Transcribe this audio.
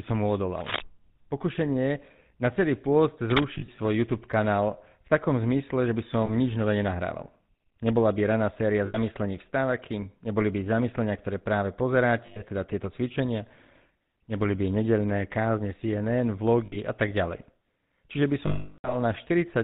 som mu odolal. Pokušenie na celý pôst zrušiť svoj YouTube kanál v takom zmysle, že by som nič nové nenahrával. Nebola by raná séria zamyslení stávaky, neboli by zamyslenia, ktoré práve pozeráte, teda tieto cvičenia, neboli by nedelné kázne CNN, vlogy a tak ďalej. Čiže by som na 40